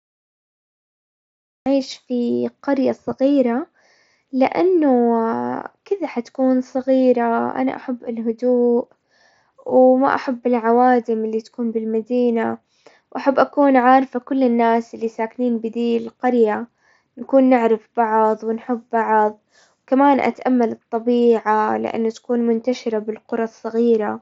احس اعيش في قرية صغيرة لانه كذا، حتكون صغيرة انا احب الهدوء وما احب العوادم اللي تكون بالمدينة، واحب اكون عارفة كل الناس اللي ساكنين بدي القرية. نكون نعرف بعض ونحب بعض. كمان اتأمل الطبيعة لانه تكون منتشرة بالقرى الصغيرة،